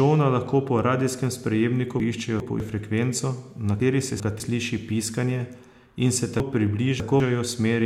čolna lahko po radijskem sprejemniku poiščejo frekvenco, na kateri se sliši piskanje, in se tako približajo smeri